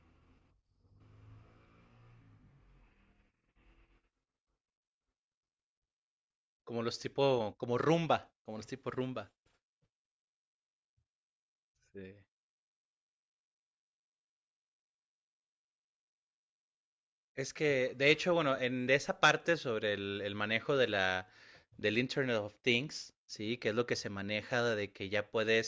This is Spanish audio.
Como los tipo, como rumba, como los tipo rumba. Sí. Es que, de hecho, bueno, en de esa parte sobre el, el manejo de la, del Internet of Things, ¿sí? Que es lo que se maneja de que ya puedes